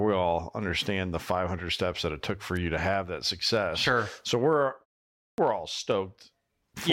We all understand the 500 steps that it took for you to have that success. Sure. So we're, we're all stoked for